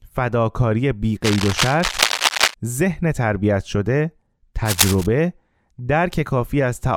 فداکاری بی و شرط ذهن تربیت شده تجربه درک کافی از